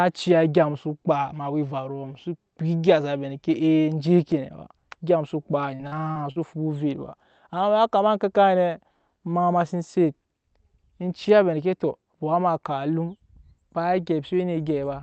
ciya egya mu so kpa em'awa evaruɔ mu xso kpa egya sa vɛ endeke ee enjei ke ne ba egya mu so kpa aina xso fu ovet ba amma kama mu ya oŋke kai nɛ ema ma sen set enciya vɛ endeke tɔ baba ma kap alum ba egyɛi embi xse we ne egyɛi ba